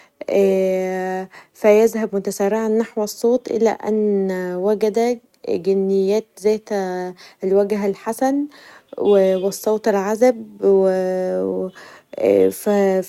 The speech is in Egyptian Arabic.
فيذهب متسرعا نحو الصوت الي ان وجد جنيات ذات الوجهه الحسن و الصوت العذب